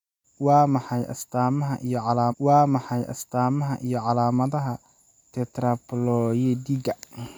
Waa maxay astamaha iyo calaamadaha Tetraploidiga?